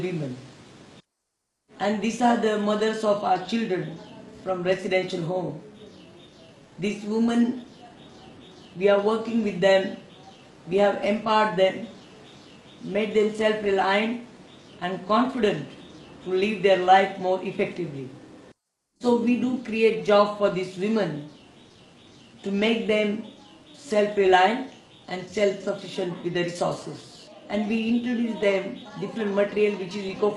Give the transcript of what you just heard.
women. And these are the mothers of our children from residential home. These women, we are working with them, we have empowered them, made them self-reliant and confident to live their life more effectively. So we do create job for these women to make them self-reliant and self-sufficient with the resources. And we introduce them different material which is